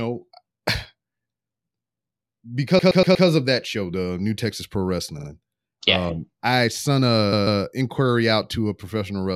know because of that show, the New Texas Pro Wrestling. Yeah, um, I sent a inquiry out to a professional